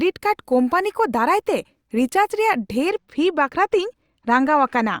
credit card company ᱠᱚ ᱫᱟᱨᱟᱭᱛᱮ recharge ᱨᱮᱭᱟᱜ ᱰᱷᱮᱨ ᱯᱷᱤ ᱵᱟᱠᱷᱨᱟ ᱛᱤᱧ ᱨᱟᱸᱜᱟᱣ ᱟᱠᱟᱱᱟ